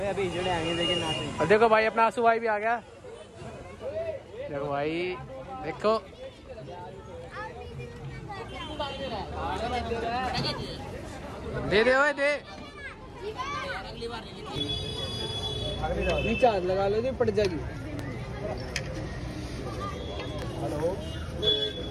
अभी जुड़े आएंगे लेकिन और देखो भाई अपना आंसू भाई भी आ गया देखो भाई देखो दे दे ओए दे अगली बार नीचे हाथ लगा लो जी पड़ जाएगी हेलो